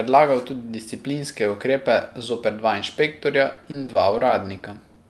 predlagal tudi disciplinske ukrepe zoper dva inšpektorja in dva uradnika.